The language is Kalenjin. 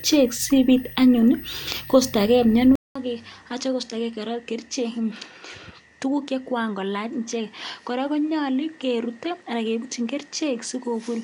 kerchek siibit anyun koistogei mianwokik atya koistokei kerchek tuguk che kokakolany ichek nyalu kerute anan kebutyin kerchek sikobur